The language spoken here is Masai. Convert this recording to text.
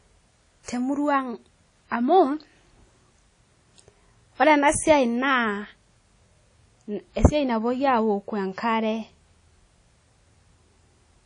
temuruang amu ore ena siai naa esiai napuoi awuoku enkare ,